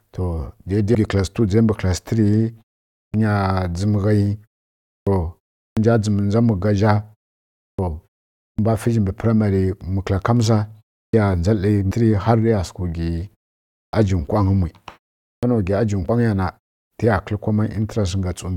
na dai dai gyi class two jǝ mbǝ class three yǝ jim ghyi tǝ nja jim nja mu gaza kimɓǝ primary lǝ ka kamiza tǝ ya ghǝ gyi agi kwangǝ muyǝ na gyi agǝ kwangǝ ya na tǝ ya kǝl common interance